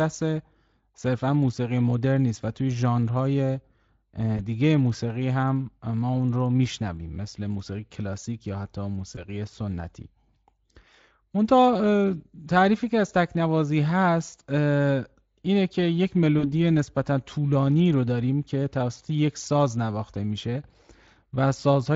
صرفا موسیقی مدرن نیست و توی ژانرهای دیگه موسیقی هم ما اون رو میشنویم مثل موسیقی کلاسیک یا حتی موسیقی سنتی اونتا تعریفی که از تکنوازی هست اینه که یک ملودی نسبتا طولانی رو داریم که توسط یک ساز نواخته میشه و سازهای